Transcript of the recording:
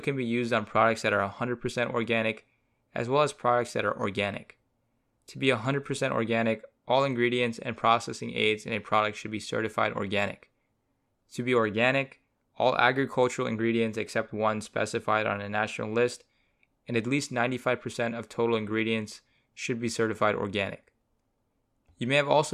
can be used on products that are 100% organic, as well as products that are organic. To be 100% organic, all ingredients and processing aids in a product should be certified organic. To be organic, all agricultural ingredients except one specified on a national list, and at least 95% of total ingredients should be certified organic. You may have also